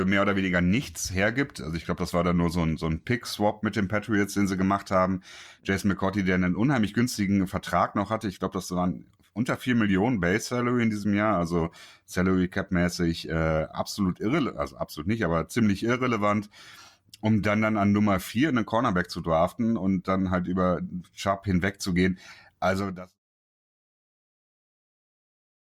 mehr oder weniger nichts hergibt. Also ich glaube, das war dann nur so ein, so ein Pick-Swap mit den Patriots, den sie gemacht haben. Jason McCourty, der einen unheimlich günstigen Vertrag noch hatte. Ich glaube, das waren unter vier Millionen Base Salary in diesem Jahr, also Salary Cap mäßig äh, absolut irrelevant, also absolut nicht, aber ziemlich irrelevant, um dann dann an Nummer vier einen Cornerback zu draften und dann halt über Chubb hinwegzugehen. Also das ist das ja, ja also das Kopfschütteln Ich,